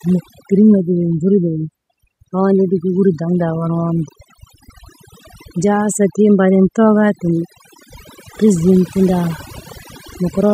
muk tiriŋka ti wey njurtee ti, waŋ andaka gugur daŋdaa worŋon ti. Wujaa hasa tiŋ baaden too kaa tindi, riz zin tindaa, mokoroonoo